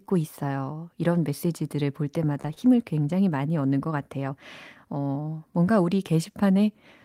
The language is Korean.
듣고 있어요. 이런 메시지들을 볼 때마다 힘을 굉장히 많이 얻는 것 같아요. 어, 뭔가 우리 게시판에